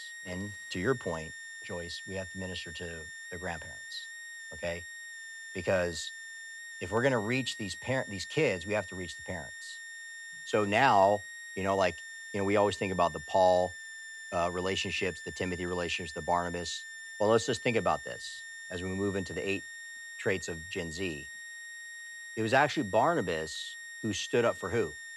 And to your point, Joyce, we have to minister to their grandparents, okay? Because if we're going to reach these parent these kids, we have to reach the parents. So now, you know, like you know, we always think about the Paul uh, relationships, the Timothy relationships, the Barnabas. Well, let's just think about this as we move into the eight traits of Gen Z. It was actually Barnabas who stood up for who?